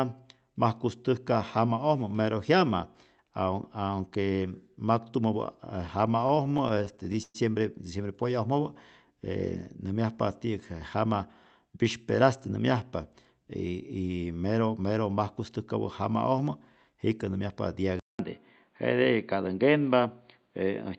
majkustäjka jama'ojmä mero jyama, aun aunque maktumäpä ä jama'ojmä diciembre yä poya'ojmäpä, nyamyajpa ti'yäk je jama pisperasti nämyajpa y y mero mero majkustäjkapä jama'ojmä jikä nämyajpa dia grande, jete katä nkenpa je äjtyä mama